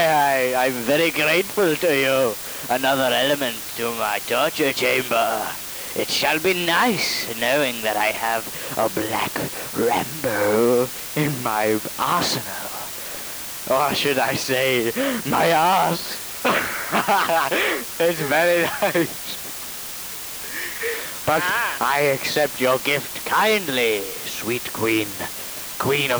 I, I'm very grateful to you. Another element to my torture chamber. It shall be nice knowing that I have a black Rambo in my arsenal. Or should I say, my ass. it's very nice. But ah. I accept your gift kindly, sweet queen. Queen of